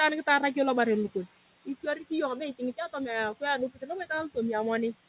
itaan kitarak iyong lobaren lukon, ituerit iyonga be itingit atomea kwa edukit nabo itaan alootomi amoni.